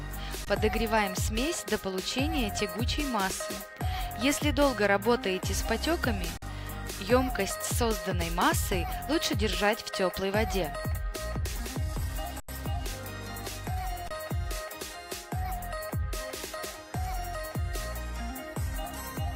Подогреваем смесь до получения тягучей массы. Если долго работаете с потеками, емкость созданной массы лучше держать в теплой воде.